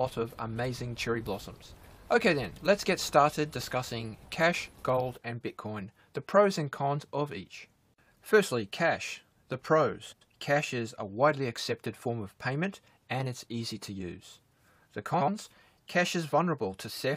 lot of amazing cherry blossoms. Okay then, let's get started discussing cash, gold and Bitcoin, the pros and cons of each. Firstly, cash. The pros. Cash is a widely accepted form of payment and it's easy to use. The cons. Cash is vulnerable to theft